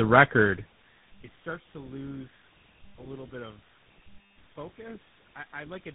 record, it starts to lose a little bit of focus. I, I like